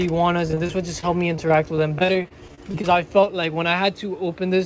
iguanas and this would just help me interact with them better because I felt like when I had to open this